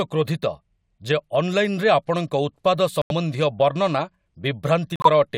କ୍ରୋଧିତ ଯେ ଅନ୍‌ଲାଇନ୍‌‌ରେ ଆପଣଙ୍କ ଉତ୍ପାଦ ସମ୍ବନ୍ଧୀୟ ବର୍ଣ୍ଣନା ବିଭ୍ରାନ୍ତିକର ଅଟେ